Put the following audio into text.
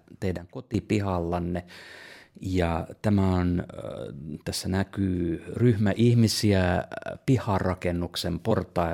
teidän kotipihallanne. Ja tämä on, äh, tässä näkyy ryhmä ihmisiä äh, piharakennuksen portailla.